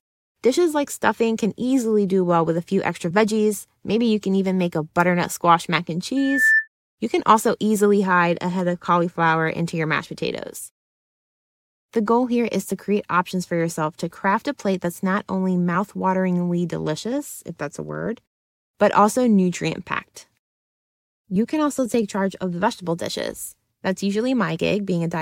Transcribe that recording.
Dishes like stuffing can easily do well with a few extra veggies. Maybe you can even make a butternut squash mac and cheese. You can also easily hide a head of cauliflower into your mashed potatoes. The goal here is to create options for yourself to craft a plate that's not only mouthwateringly delicious, if that's a word, but also nutrient packed. You can also take charge of the vegetable dishes. That's usually my gig, being a